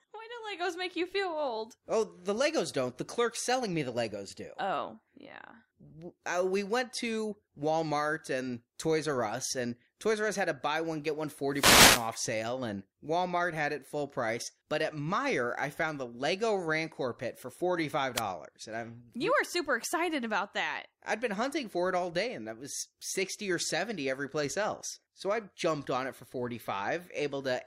do Legos make you feel old? Oh, the Legos don't. The clerk selling me the Legos do. Oh. Yeah. Uh, we went to Walmart and Toys R Us, and Toys R Us had a buy one, get one 40% off sale, and Walmart had it full price. But at Meijer, I found the Lego Rancor pit for $45. And I'm. You are super excited about that. I'd been hunting for it all day, and that was 60 or 70 every place else. So I jumped on it for 45, able to